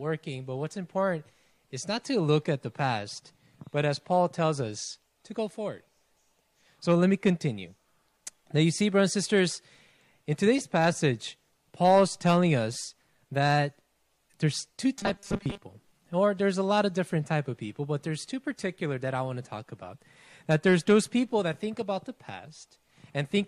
working. But what's important is not to look at the past, but as Paul tells us, to go forward. So let me continue. Now, you see, brothers and sisters, in today's passage, Paul's telling us that there's two types of people or there's a lot of different type of people, but there's two particular that I want to talk about. That there's those people that think about the past and think